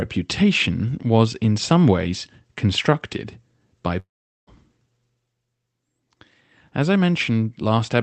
reputation was in some ways constructed by As I mentioned last